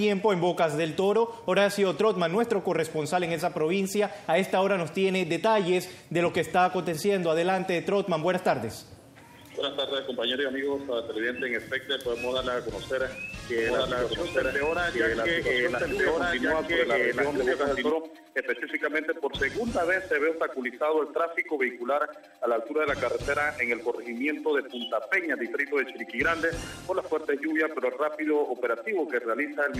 tiempo en Bocas del Toro. Horacio Trotman, nuestro corresponsal en esa provincia, a esta hora nos tiene detalles de lo que está aconteciendo. Adelante, Trotman, buenas tardes. Buenas tardes, compañeros y amigos televidentes. En efecto, podemos darle a conocer que la situación se empeora ya que eh, la lluvia continúa sobre la región de Bocas del Toro. Específicamente, por segunda vez se ve obstaculizado el tráfico vehicular a la altura de la carretera en el corregimiento de Punta Peña, distrito de Chiriquí Grande, por las fuertes lluvias, pero el rápido operativo que realiza el